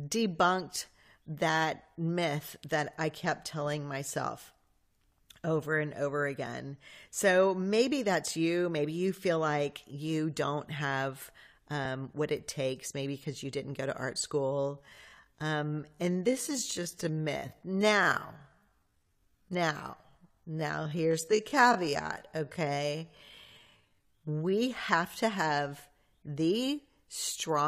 debunked that myth that I kept telling myself over and over again. So maybe that's you. Maybe you feel like you don't have um, what it takes, maybe because you didn't go to art school. Um, and this is just a myth. Now, now, now here's the caveat, okay? We have to have the strongest